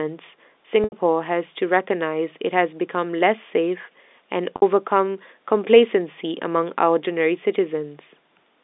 Singapore has to recognise IT has become less safe and overcome complacency among ordinary citizens